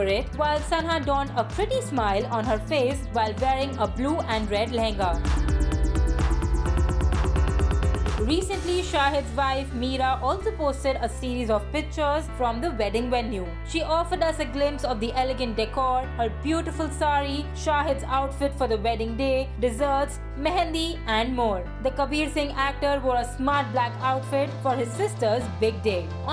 it, while Sanah donned a pretty smile on her face while wearing a blue and red lehenga. Recently, Shahid's wife Mira also posted a series of pictures from the wedding venue. She offered us a glimpse of the elegant decor, her beautiful sari, Shahid's outfit for the wedding day, desserts, mehendi and more. The Kabir Singh actor wore a smart black outfit for his sister's big day.